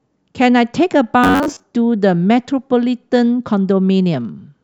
can I take a bus to The Metropolitan Condominium